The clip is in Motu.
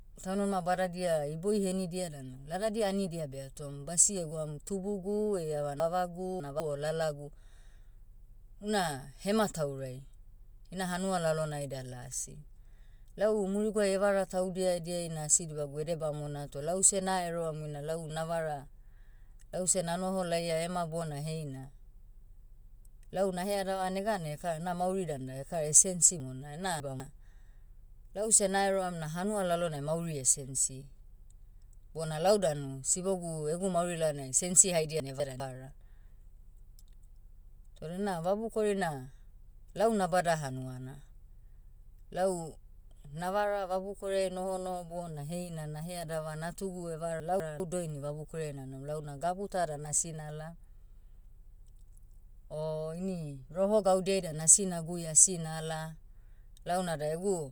taunmanima badadia iboi henidia danu ladadia anidia behatom. Basi egwaum tubugu eievana vavagu o lalagu, una hemataurai. Ina hanua lalonai da lasi. Lau muriguai evara taudia ediai na asi dibagu ede bamona toh lause naeroamu ina lau navara, lause nanoho laia ema bona heina, lau naheadava neganai ekara na mauri dan da ekara esensi bamona ena. Lause naeroam na hanua lalonai mauri esensi. Bona lau danu, sibogu egu mauri lalonai sensi haidia dan evara. Toda na vabukori na, lau nabada hanuana. Lau, navara vabukoriai noho noho bona heina naheadava natugu evara lau doini vabukoriai nanom. Launa gabuta dan asi nala, o ini, roho gaudiai dan asina gui asi nala. Lau nada egu,